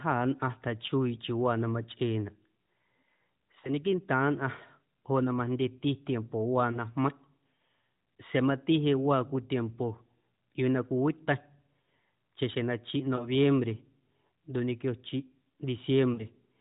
jâ nnꞌaⁿ tjachuiiꞌ chiuuwaa na machꞌeenaꞌ naquiiꞌntaaⁿ nnꞌaⁿ joꞌ na majndyeti tiempowaa na jmeiⁿꞌ sa̱a̱ mati jeꞌ waa cwii tiempo yuu na cwiiwiteiⁿ chaꞌxjeⁿ na chiꞌ noviembre ndoꞌ ñequio chiꞌ diciembre